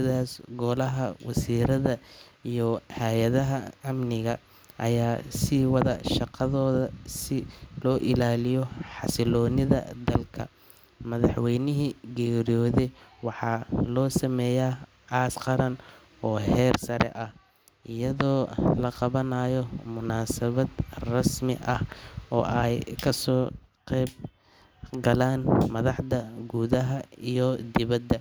hayada amniga aya sugaya amniga, oo ee kaso qeb galan madaxda gudhaha iyo diwaada.